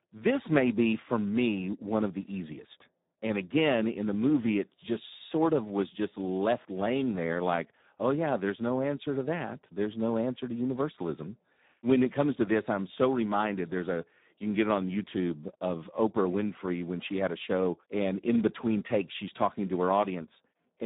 This may be for me one of the easiest. And again, in the movie, it just sort of was just left laying there like, oh, yeah, there's no answer to that. There's no answer to universalism. When it comes to this, I'm so reminded there's a, you can get it on YouTube of Oprah Winfrey when she had a show, and in between takes, she's talking to her audience,